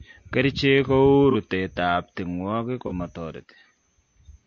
Kercheek kouu rutet ab tingwoik komatoretii